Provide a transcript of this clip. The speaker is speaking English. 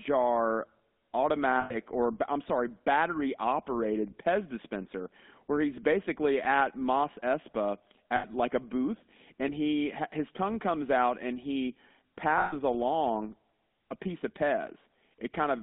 Jar automatic or I'm sorry, battery operated Pez dispenser, where he's basically at Mos Espa at like a booth, and he his tongue comes out and he passes along a piece of Pez. It kind of